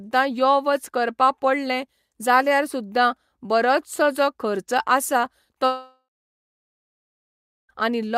सद्दां यो वच करपा पडलें जाल्यार सुद्दां बरोचसो जो खर्च आसा तो आनी